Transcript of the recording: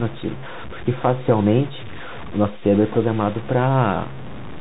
aquilo. Porque facialmente o nosso cérebro é programado para